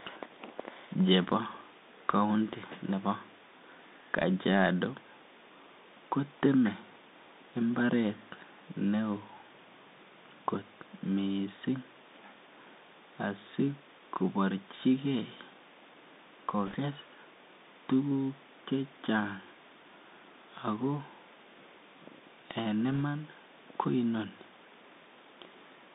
chebo counti nebo Kajiado koteme imbaret neoo kot mising asikoborchike kokes tukuk chechang ak ko en iman ko inoni,